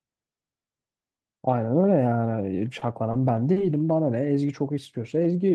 Aynen öyle yani. Şaklanan ben değilim. Bana ne? Ezgi çok istiyorsa Ezgi